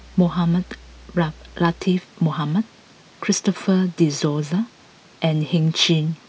Mohamed Latiff Mohamed Christopher De Souza and Heng Cheng